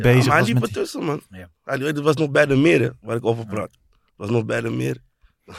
bezig maar was met... Tussen, man. Ja. Hij was nog bij de meer, waar ik over praat. was nog bij de meer.